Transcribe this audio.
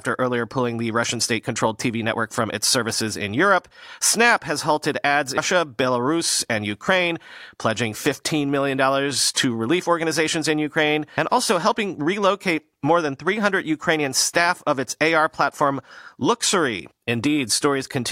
after earlier pulling the Russian state controlled TV network from its services in Europe. Snap has halted ads in Russia, Belarus, and Ukraine, pledging $15 million to relief organizations in Ukraine, and also helping relocate more than 300 Ukrainian staff of its AR platform, Looksery. Indeed, stories continue